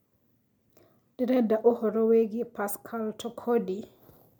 Ndĩreda ũhoro wĩigie Pascal Tokodi